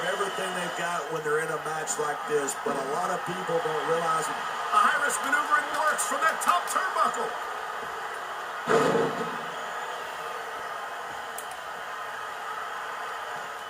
everything they've got when they're in a match like this, but a lot of people don't realize it. A high-risk maneuver in the works from that top turnbuckle.